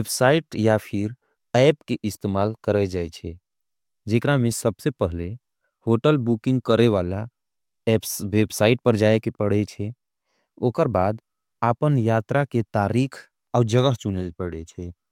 वेबसाइट या फिर एप के इस्तुमाल करे जाएचे। जिकरा में सबसे पहले होटल बूकिंग करे वाला वेबसाइट पर जाये के पड़ेचे। उकर बाद आपन यात्रा के तारीक और जगह चुने पड़ेचे।